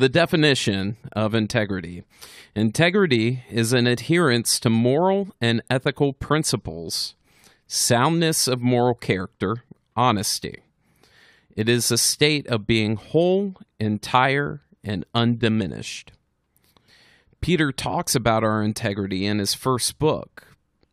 the definition of integrity integrity is an adherence to moral and ethical principles, soundness of moral character, honesty. It is a state of being whole, entire, and undiminished. Peter talks about our integrity in his first book.